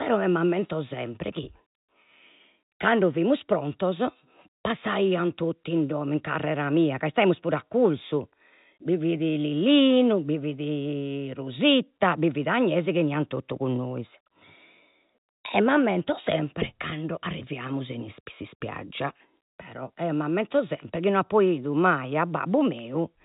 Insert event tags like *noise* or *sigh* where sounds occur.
però eo m'ammento sempre chi cando fimus prontos passaian totu in domo in carrera mia, ca istaimus puru accurzu, bi fit Lillinu, bi fit Rosita, bi fit Agnese, chi 'enian totu cun nois, e m'ammento sempre cando arriviamus in *hesitation* s'ispiaggia però, eo m'ammento chi no apo idu mai a babbu meu